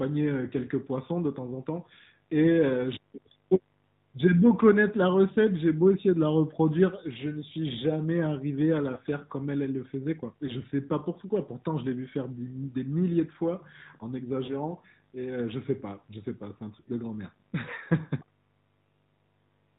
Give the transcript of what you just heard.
accompagner euh, quelques poissons de temps en temps. Et euh, j'ai beau connaître la recette, j'ai beau essayer de la reproduire, je ne suis jamais arrivé à la faire comme elle, elle le faisait, quoi. Et je sais pas pourquoi. Pourtant, je l'ai vu faire des, des milliers de fois en exagérant. Et euh, je sais pas, je sais pas, c'est un truc de grand-mère.